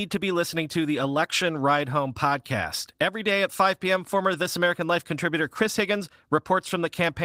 to be listening to the Election Ride Home podcast. Every day at 5 p.m., former This American Life contributor Chris Higgins reports from the campaign